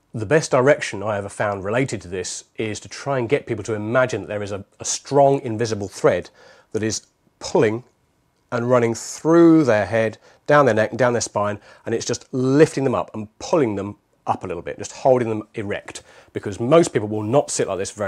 The best direction I ever found related to this is to try and get people to imagine that there is a, a strong invisible thread that is pulling and running through their head, down their neck, and down their spine, and it's just lifting them up and pulling them up a little bit, just holding them erect, because most people will not sit like this very